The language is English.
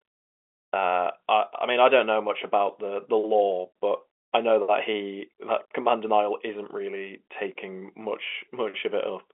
uh I I mean I don't know much about the the law but I know that he that command denial isn't really taking much much of it up